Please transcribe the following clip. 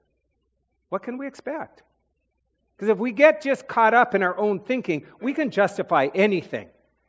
what can we expect? Because if we get just caught up in our own thinking, we can justify anything.